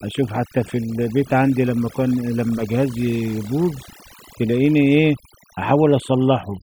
اشوف حتى في البيت عندي لما كان لما جهازي يبوظ تلاقيني ايه احاول اصلحه